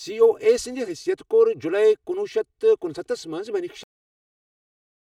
C O A S سٕندِ حٔیثِیتہٕ کوٚر جُلای کنوہہ شتھ تہٕ کنستتھس منٛز منیکشاہن